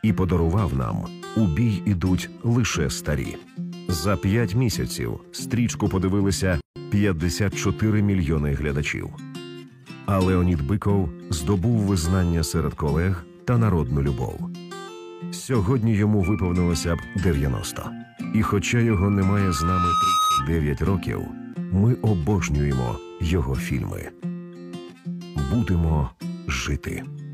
і подарував нам у бій ідуть лише старі. За п'ять місяців стрічку подивилися 54 мільйони глядачів. А Леонід Биков здобув визнання серед колег та народну любов. Сьогодні йому виповнилося б 90. І, хоча його немає з нами 39 років, ми обожнюємо його фільми. Будемо жити.